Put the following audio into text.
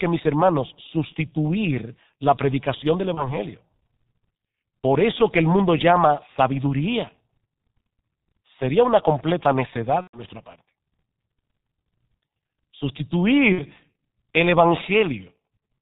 que mis hermanos, sustituir la predicación del Evangelio. Por eso que el mundo llama sabiduría. Sería una completa necedad nuestra parte. Sustituir el Evangelio.